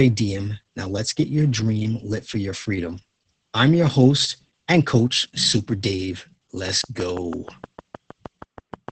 diem. Now let's get your dream lit for your freedom. I'm your host and coach, Super Dave. Let's go.